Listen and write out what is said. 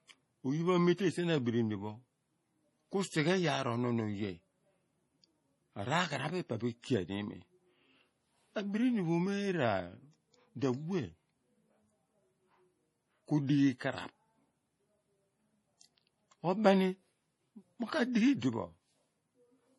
oye pho ameatea sien abirini pho ku seghe iyaar onoon aye a raghara pho ipe pho ikia ni lmi abrini pho umeera dia wea ko dighi ikaraph obeni mo ka dighi idipho